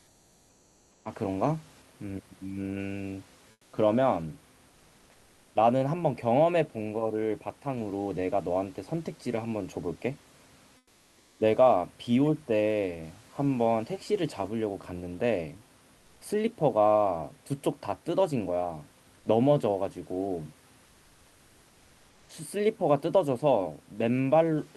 아, 그런가? 음, 음, 그러면 나는 한번 경험해 본 거를 바탕으로 내가 너한테 선택지를 한번 줘볼게. 내가 비 올 때 한번 택시를 잡으려고 갔는데 슬리퍼가 두 쪽 다 뜯어진 거야. 넘어져가지고 슬리퍼가 뜯어져서 맨발